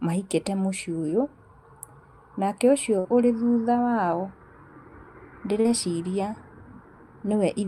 mahikĩte mũciĩ ũyũ, nake ũcio ũrĩ thutha wao ndĩreciria nĩwe